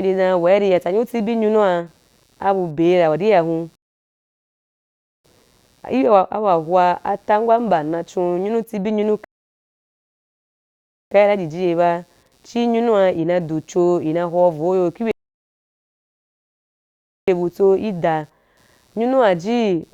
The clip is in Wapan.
ri dam yi hu dan ra wa i ya tsa nyunu tsibi nyunu abu be wa ria hun ai bye abu wa hwaa atam wa mbam na chun nyunu tsibi nyunu kai i jiji ye ba chi nyunua i na i du cho i na hwau voo ki bye butso i da nyunua ji